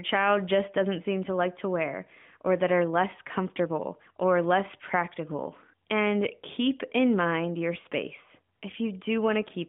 child just doesn't seem to like to wear, or that are less comfortable or less practical. And keep in mind your space. If you do want to keep